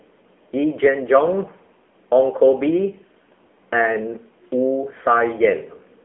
Yee Jenn Jong Ong Koh Bee and Wu Tsai Yen